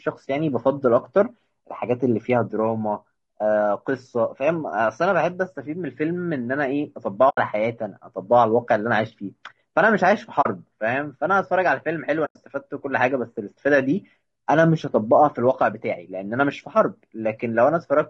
الشخصي يعني بفضل اكتر الحاجات اللي فيها دراما آه قصه فاهم اصل انا بحب استفيد من الفيلم ان انا ايه اطبقه على حياتي انا اطبقه على الواقع اللي انا عايش فيه فانا مش عايش في حرب فاهم فانا هتفرج على فيلم حلو استفدت كل حاجه بس الاستفاده دي انا مش هطبقها في الواقع بتاعي لان انا مش في حرب لكن لو انا اتفرجت